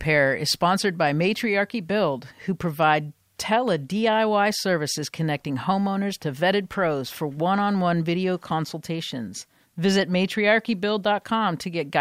Repair is sponsored by Matriarchy Build, who provide tele DIY services connecting homeowners to vetted pros for one on one video consultations. Visit matriarchybuild.com to get